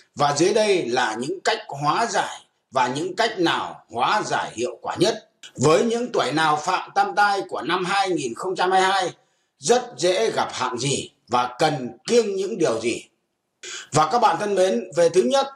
Và dưới đây là những cách hóa giải và những cách nào hóa giải hiệu quả nhất. Với những tuổi nào phạm tam tai của năm 2022 rất dễ gặp hạn gì và cần kiêng những điều gì. Và các bạn thân mến, về thứ nhất